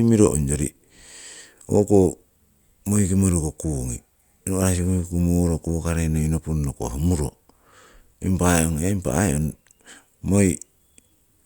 miro honjori ohko moi kimoriko kuungi no'ra sukusukuromoro kukarei noi nopunno, owo muro impa ho moi